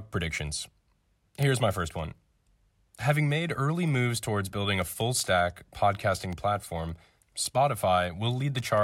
predictions. Here's my first one. Having made early moves towards building a full stack podcasting platform, Spotify will lead the charge